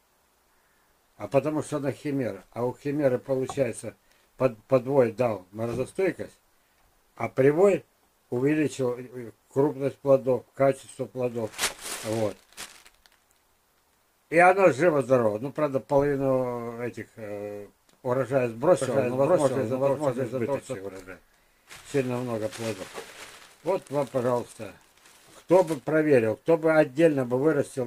А потому что она химера. А у химеры получается под, подвой дал морозостойкость, а привой увеличил крупность плодов, качество плодов. Вот. И оно живо-здорово. Ну, правда, половину этих э, урожая сбросило, но, возможно, из-за того, что он избыточный урожай. Сильно много плодов. Вот вам, пожалуйста. Кто бы проверил, кто бы отдельно бы вырастил